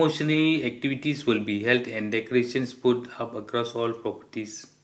promotional activities will be held and decorations put up across all properties